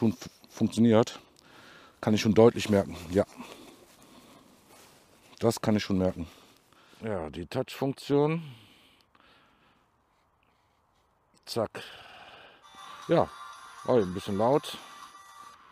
funktioniert. Kann ich schon deutlich merken, ja. Das kann ich schon merken. Ja, die Touch-Funktion Zack. Ja, oh, ein bisschen laut.